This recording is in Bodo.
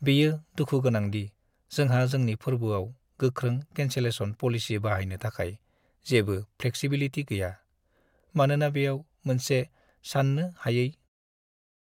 बेयो दुखु गोनां दि जोंहा जोंनि फोरबोआव गोख्रों केन्सेलेशन पलिसि बाहायनो थाखाय जेबो फ्लेक्सिबिलिटि गैया, मानोना बेयाव मोनसे सान्नो हायै थासारि नुजाफैदों।